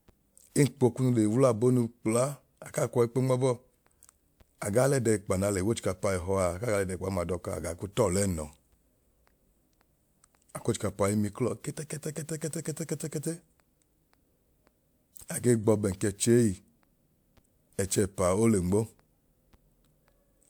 Enkpọ kunu le wula bonu kpla akaa kwọi kpo nmabọọ agaa lẹdẹkpa na le w'ochikapa ẹhọa akaaga lẹdẹkpa ọma dọka agaa ku t'ọlẹẹnọ akw'ochikapa imiklọọ kẹtẹ kẹtẹ kẹtẹ kẹtẹ kẹtẹ kẹtẹ kẹtẹ kẹtẹ agee gbọọ bẹn k'ẹchei ẹchẹpaa ole nmo